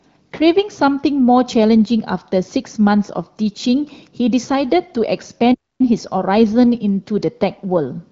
craving something more challenging after six months of teaching he decided to expand his horizon into the tech world